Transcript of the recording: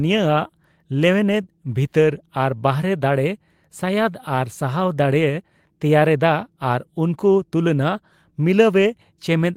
ᱦᱮᱣᱟᱱᱤᱭᱟᱹ ᱟᱜ ᱞᱮᱱᱮᱣᱮᱫ, ᱵᱷᱤᱛᱟᱹᱨ ᱟᱨ ᱵᱟᱦᱨᱮ ᱫᱟᱲᱮ, ᱥᱟᱭᱟᱫ ᱟᱨ ᱥᱟᱦᱟᱣ ᱫᱟᱲᱮᱭ ᱛᱮᱭᱟᱨ ᱮᱫᱟ ᱟᱨ ᱩᱱᱠᱩ ᱛᱩᱞᱚᱱᱟᱹ ᱢᱤᱞᱟᱹᱣᱮ ᱪᱮᱢᱮᱫ